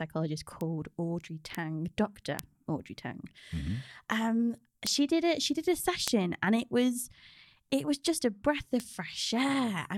psychologist called Audrey Tang, Doctor Audrey Tang. Mm-hmm. Um, she did it. She did a session, and it was it was just a breath of fresh air. I